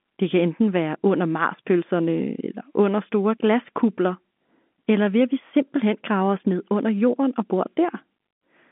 Det kan enten være under Marspølserne, eller under store glaskubler, eller ved at vi simpelthen graver os ned under jorden og bor der.